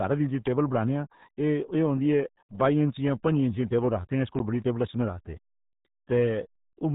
Grade table brand ہے ایہ ایہ ہوندی ہے بائیں یا پنی انچ ٹیبل رکھدے نیں۔ سکول وڈی ٹیبل رکھدے سن تو